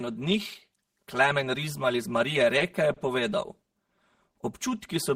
od njih, Klemen Rizmal iz Marija Reke, je povedal: "Občutki so